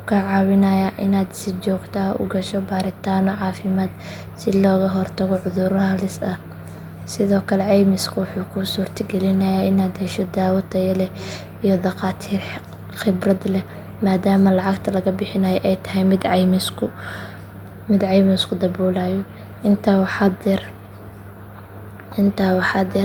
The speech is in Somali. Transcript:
kaa caawinayaa inaad si joogto ah u gasho baaritaanno caafimaad si looga hortago cudurro halis ah. Sidoo kale caymiska wuxuu kuu suurta gelinayaa inaad hesho daawo tayo leh iyo dhakhaatiir khibrad leh maadaama lacagta laga bixinayo ay tahay mid ay caymisku daboolayo. Intaa waxaa dheer